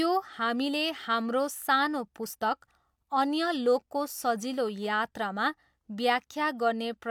त्यो हामीले हाम्रो सानो पुस्तक 'अन्य लोकको सजिलो यात्रा'मा व्याख्या गर्ने